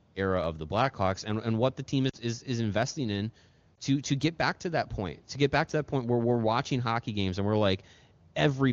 era of the Blackhawks and, and what the team is, is is investing in to to get back to that point. To get back to that point where we're watching hockey games and we're like, every